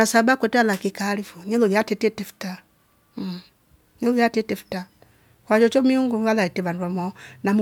saba kwete alikalifo yelolia tete tifra mhh yolia tete fta kwa chocho miungu vala iti vanduwa mo na